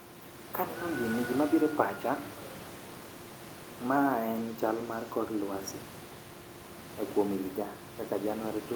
Kaneno gini gima biro e pacha, ma en chal mar kor lwasi e kuom higa kaka January to